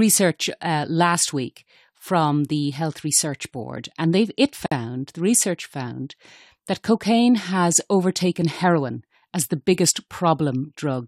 research uh, last week from the Health Research Board, and they've it found the research found that cocaine has overtaken heroin as the biggest problem drug